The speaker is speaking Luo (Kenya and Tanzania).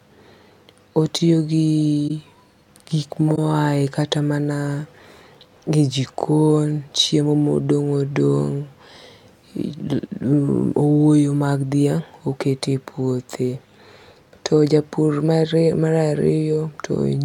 otiyo gi gik moyae kata mana e jikon, chiemo modong' odongo' owuoyo mag dhiang' oketo e puothe, to japur mar ariyo to